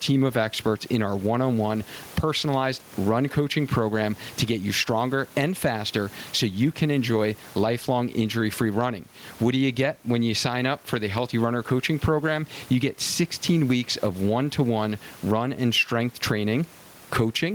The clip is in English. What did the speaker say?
team of experts in our one on one personalized run coaching program to get you stronger and faster so you can enjoy lifelong injury free running. What do you get when you sign up for the Healthy Runner Coaching Program? You get 16 weeks of one to one run and strength training, coaching